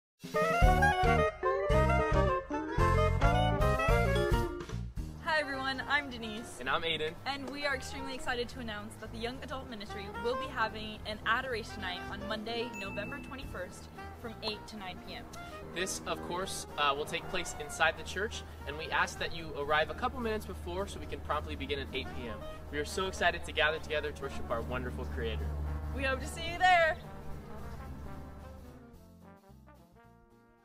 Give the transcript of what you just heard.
Hi everyone, I'm Denise. And I'm Aiden. And we are extremely excited to announce that the Young Adult Ministry will be having an adoration night on Monday, November 21st from 8 to 9 p.m. This, of course, uh, will take place inside the church, and we ask that you arrive a couple minutes before so we can promptly begin at 8 p.m. We are so excited to gather together to worship our wonderful Creator. We hope to see you there!